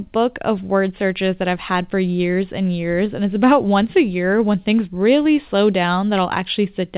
book of word searches that I've had for years and years, and it's about once a year when things really slow down that I'll actually sit